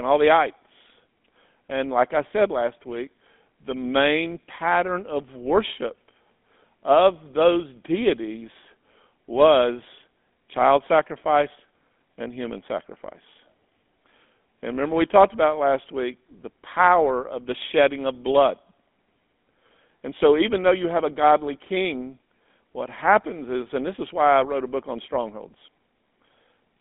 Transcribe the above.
and all the ites. And like I said last week, the main pattern of worship of those deities was child sacrifice and human sacrifice. And remember, we talked about last week the power of the shedding of blood. And so, even though you have a godly king, what happens is, and this is why I wrote a book on strongholds